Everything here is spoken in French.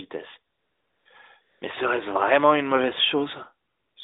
vitesse. Mais serait-ce vraiment une mauvaise chose se